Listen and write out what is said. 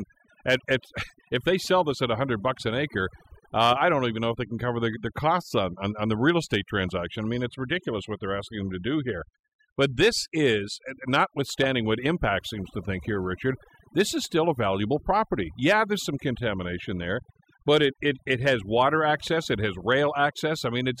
And at, at, if they sell this at 100 bucks an acre, uh, I don't even know if they can cover the the costs on, on, on the real estate transaction. I mean, it's ridiculous what they're asking them to do here. But this is, uh, notwithstanding what MPAC seems to think here, Richard, this is still a valuable property. Yeah, there's some contamination there, but it, it, it has water access, it has rail access. I mean, it's